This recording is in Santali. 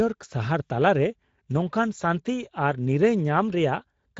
ᱥᱟᱦᱟᱨ ᱛᱟᱞᱟ ᱨᱮ ᱱᱚᱝᱠᱟᱱ ᱥᱟᱹᱱᱛᱤ ᱥᱨ ᱱᱤᱨᱟᱹᱭ ᱧᱟᱢ ᱨᱮᱭᱟᱜ